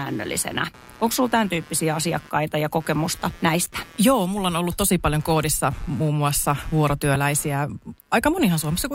säännöllisenä. Onko sulla tämän tyyppisiä asiakkaita ja kokemusta näistä? Joo, mulla on ollut tosi paljon koodissa muun muassa vuorotyöläisiä. Aika monihan Suomessa